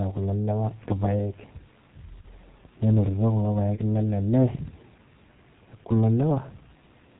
kulo lewea irpaek netupukutuo kulo paek lele lee ore ena naa